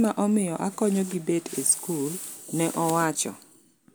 omio akonyo gi bet e skul," neowacho.